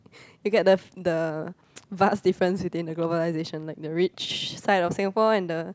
you get the the vast difference between the globalization like the rich side of Singapore and the